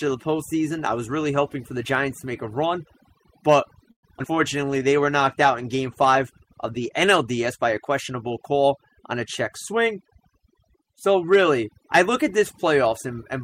of the postseason. I was really hoping for the Giants to make a run, but unfortunately, they were knocked out in game five of the NLDS by a questionable call on a check swing. So, really, I look at this playoffs, and, and